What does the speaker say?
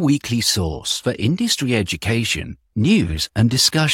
weekly source for industry education, news, and discussion.